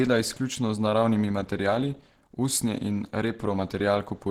Dela izključno z naravnimi materiali, usnje in repromaterial kupuje